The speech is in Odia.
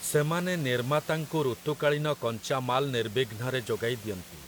ସେମାନେ ନିର୍ମାତାଙ୍କୁ ଋତୁକାଳୀନ କଞ୍ଚାମାଲ ନିର୍ବିଘ୍ନରେ ଯୋଗାଇ ଦଅନ୍ତି ।